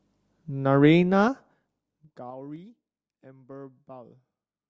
Naraina Gauri and BirbaL